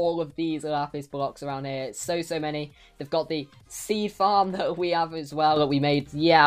all of these lapis blocks around here. It's so so many. They've got the seed farm that we have as well that we made. Yeah,